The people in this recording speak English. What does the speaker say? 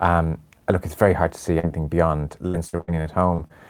Um, look, it's very hard to see anything beyond Leinster winning at home.